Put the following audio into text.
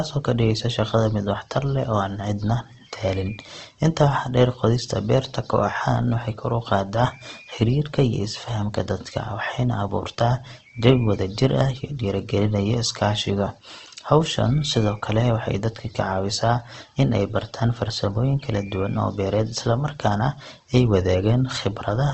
taasoo ka dhigaysa shaqada mid waxtar leh oo aan cidna daalin. Intaa waxaa dheer, qodista beerta koox ahaan waxay kor u qaadaa xiriirka iyo is fahamka dadka, waxayna abuurtaa jawi wadajir ah oo dhiirrigelinaya iskaashiga. Hawshan sidoo kale waxay dadka ka caawisaa in ay bartaan farsamooyin kala duwan oo beereed, isla markaana ay wadaagaan khibradaha